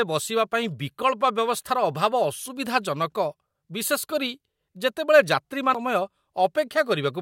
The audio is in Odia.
ବସିବା ପାଇଁ ବିକଳ୍ପ ବ୍ୟବସ୍ଥାର ଅଭାବ ଅସୁବିଧାଜନକ, ବିଶେଷ କରି, ଯେତେବେଳେ ଯାତ୍ରୀମାନଙ୍କୁ ସମୟ ଅପେକ୍ଷା କରିବାକୁ